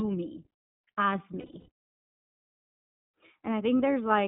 me, as me. And I think there's like,